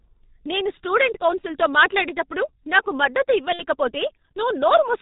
నేను స్టూడెంట్ కౌన్సిల్తో మాట్లాడేటప్పుడు నాకు మద్దతు ఇవ్వలేకపోతే, నువ్వు నోరు